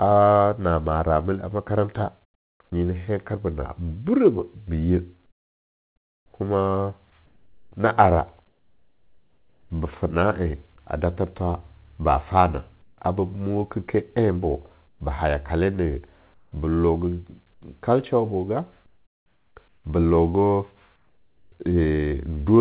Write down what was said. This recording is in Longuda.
a na moramil a makaranta, nyi ne henkerbena, n brebeh be ye, kuma na ara, be fe na en a dather thwa ba fana, a bah moker ke en bo ba hayakale de, be loge culture waboga, be loge n duweh